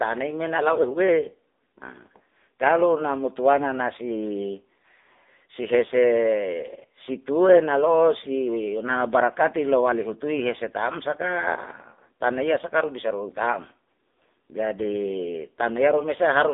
taanei me nalau ehue. kalu na mutuana na si si hese, si tue nalo'o nana barakati lou walihutui hese tam saka tanei asakaru bisa ru'u tam. Jadi taneya mesa harus